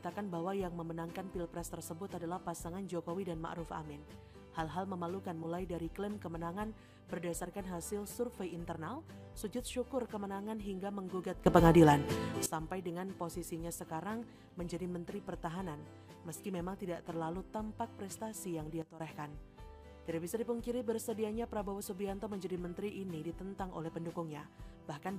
dinyatakan bahwa yang memenangkan Pilpres tersebut adalah pasangan Jokowi dan Ma'ruf Amin. Hal-hal memalukan mulai dari klaim kemenangan berdasarkan hasil survei internal, sujud syukur kemenangan hingga menggugat ke pengadilan sampai dengan posisinya sekarang menjadi Menteri Pertahanan, meski memang tidak terlalu tampak prestasi yang dia torehkan. Tidak bisa dipungkiri bersedianya Prabowo Subianto menjadi menteri ini ditentang oleh pendukungnya. Bahkan